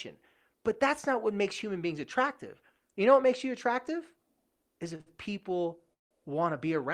But that's not what makes human beings attractive. You know what makes you attractive? Is if people want to be